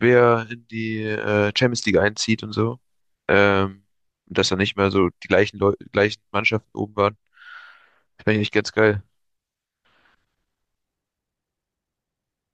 wer in die äh, Champions League einzieht und so. Ähm, und dass dann nicht mehr so die gleichen Leu gleichen Mannschaften oben waren. Das fand ich echt ganz geil.